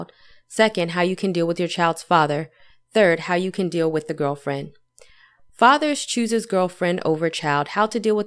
Second, how you can deal with your child's father. Third, how you can deal with the girlfriend. Fathers chooses girlfriend over child. How to deal with